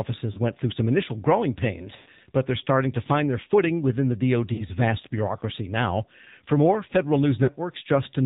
offices went through some initial growing pains, but they're starting to find their footing within the DoD's vast bureaucracy now. For more, Federal News Network's Justin